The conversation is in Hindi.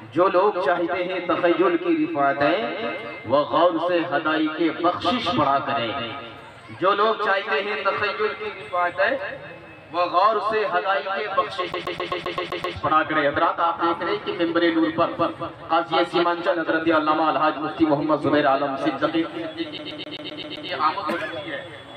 जो लोग चाहते हैं तखयल की रिफातें वह गौर से हदाई के बख्शिश पढ़ा करे जो लोग चाहते हैं तखयल की रिफातें वह गौर से हदाई के बख्शिश पढ़ा करे हजरात आप देख रहे हैं कि मेम्बर नूर पर पर काजी सीमांचल हजरत अल्लामा अलहाज मुफ्ती मोहम्मद जुबैर आलम सिद्दीकी आमद हो चुकी